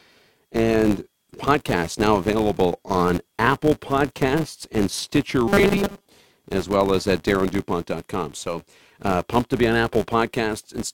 and podcast now available on Apple Podcasts and Stitcher Radio, as well as at DarrenDupont.com. So uh, pumped to be on Apple Podcasts and